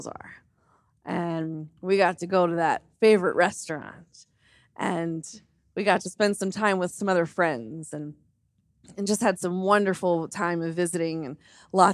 are. And we got to go to that favorite restaurant. And we got to spend some time with some other friends and and just had some wonderful time of visiting and lots